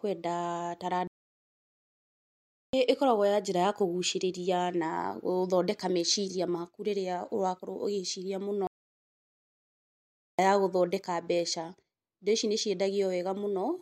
kwenda taranda ĩkoragwo ya njĩra ya kũgucĩrĩria na gũthondeka meciria maaku rĩrĩa wakorwo ũgĩĩciria mũno, ya gũthondeka mbeca. Indo ici nĩ ciendagio wega mũno